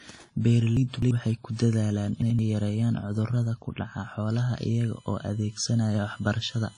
Beeraleydu waxay ku dadaalaan in ay yareeyaan cudurrada ku dhaca xoolaha iyaga oo adeegsanaya waxbarashada.